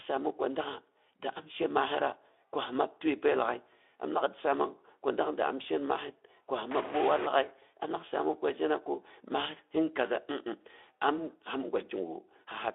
saamang ko dangnga da am she mahera ko hi mab tiəi pəi lag'ai, am lak saamang ko dang da am shen maasət ko hi mab boiwal lag'ai, am lak saamang ko zhena ko maah'ət sin kaza mmm. Am, am gwa kigu si ha